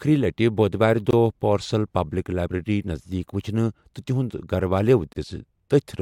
آخری لٹہِ بوٚدوارِ دۄہہ پورسل پبلک لائبریری نزدیٖک وچھنہٕ تہٕ تہنٛد گھر والٮ۪و دِژ تتھۍ